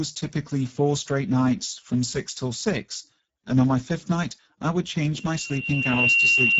was typically four straight nights from 6 till 6, and on my fifth night, I would change my sleeping hours to sleep